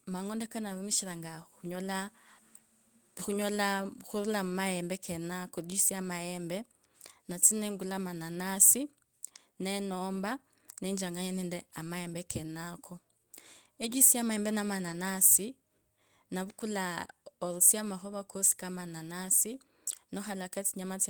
mangondo ndarumishiranga khunyola khunyola khurula mumaembe keneko echuisi ya maembe ndatsia nengula amananasi nendomba, nechonganya namaembe kenako, echuisi yamaembe na mananasi ndavukula, norusyia amakhova kamananesi, nokhalaka etsinyama